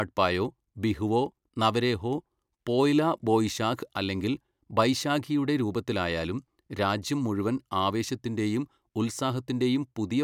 ഗുഡിപാഡ്പായോ, ബിഹുവോ, നവരേഹ്ഓ, പോയ്ലാ ബൊയിശാഖ് അല്ലെങ്കിൽ ബൈശാഖിയുടെ രൂപത്തിലായാലും രാജ്യം മുഴുവൻ ആവേശത്തിന്റെയും ഉത്സാഹത്തിന്റെയും പുതിയ